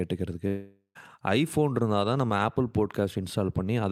கேட்டுக்கிறதுக்கு iPhone இருந்தால் தான் நம்ம ஆப்பிள் போட்காஸ்ட் இன்ஸ்டால் பண்ணி